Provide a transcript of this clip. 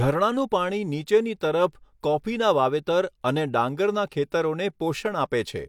ઝરણાનું પાણી નીચેની તરફ કોફીના વાવેતર અને ડાંગરના ખેતરોને પોષણ આપે છે.